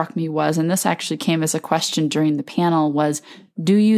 me was, and this actually came as a question during the panel, was do you